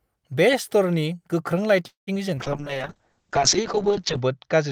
बे स्ट'रनि गोख्रों लाइटिंनि जोंख्लाबनाया गासैखौबो जोबोद